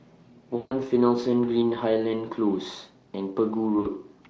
one Finlayson Green Highland Close and Pegu Road